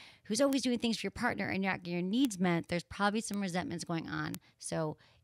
who's always doing things for your partner and you're not getting your needs met, there's probably some resentments going on. So